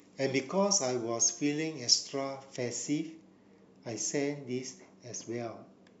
and because I was feeling extra I sent this as well